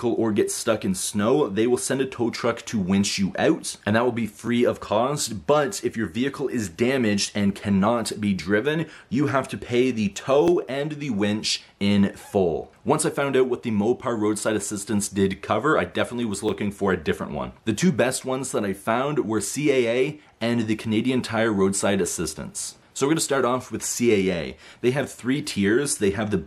or get stuck in snow, they will send a tow truck to winch you out, and that will be free of cost. But if your vehicle is damaged and cannot be driven, you have to pay the tow and the winch in full. Once I found out what the Mopar roadside assistance did cover, I definitely was looking for a different one. The two best ones that I found were CAA and the Canadian Tire Roadside Assistance. So we're going to start off with CAA. They have three tiers. They have the